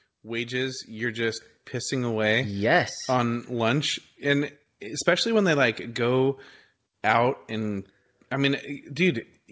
wages you're just pissing away? Yes. On lunch, and especially when they like go out and I mean, dude,